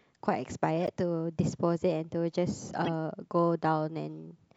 quite expired to dispose it and to just uh go down and